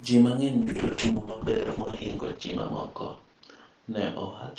Ji mang'eny biro timo maber mohingo ji ma moko ,"ne owacho.